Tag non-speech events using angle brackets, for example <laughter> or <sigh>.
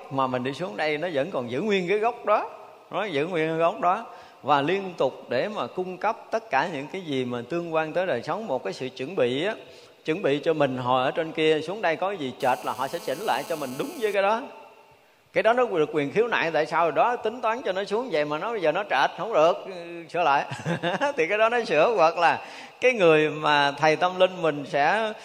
mà mình đi xuống đây nó vẫn còn giữ nguyên cái gốc đó nó giữ nguyên cái gốc đó và liên tục để mà cung cấp tất cả những cái gì mà tương quan tới đời sống một cái sự chuẩn bị á chuẩn bị cho mình hồi ở trên kia xuống đây có gì chệch là họ sẽ chỉnh lại cho mình đúng với cái đó cái đó nó được quyền khiếu nại tại sao rồi đó tính toán cho nó xuống vậy mà nó bây giờ nó trệt không được ừ, sửa lại <laughs> thì cái đó nó sửa hoặc là cái người mà thầy tâm linh mình sẽ